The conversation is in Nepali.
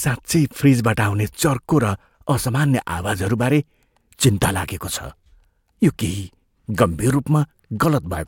साँच्चै फ्रिजबाट आउने चर्को र असामान्य आवाजहरू बारे चिन्ता लागेको छ, यो केही गम्भीर रूपमा गलत